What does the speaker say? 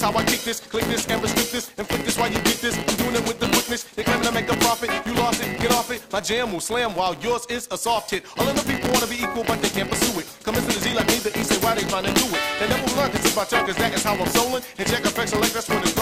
how I kick this, click this, and restrict this, inflict this while you get this. I'm doing it with the quickness. They claiming to make a profit. You lost it, it. My jam will slam while yours is a soft hit. All of the people wanna be equal, but they can't pursue it. Coming to the Z like me, the E say why they trying to do it. They never learn cause it's my turn, cause that is how I'm stolen. And check affection like that's when the